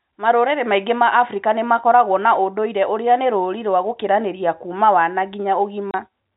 Marũrĩrĩ maingĩ ma Afrika nĩ makoragwo na ũndũire ũrĩa nĩ rũũri rwa gũkĩranĩria kuuma wana nginya ũgima